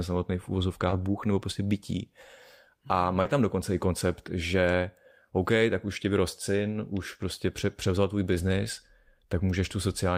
samotný v úvozovkách Bůh nebo prostě bytí. A mají tam dokonce i koncept, že OK, tak už ti vyrost syn, už prostě pře- převzal tvůj biznis, tak můžeš tu sociální